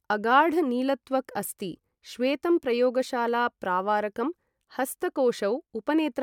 अगाढ नीलत्वक् अस्ति, श्वेतं प्रयोगशाला प्रावारकं, हस्तकोषौ, उपनेत्रं